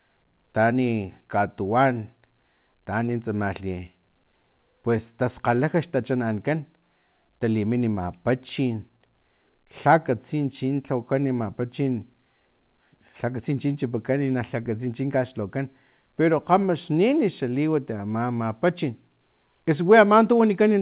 taani katuwan taani tsamalhi pues taskgalalh xtachanankan talimini mapachin lhaj katsi chin lhawakan mapachin lhajkatsi chi chipakan i na lhakatsini kaxlhawakan pero kgamaxnin xaliwat ama mapachin eso wi ama tu wanikan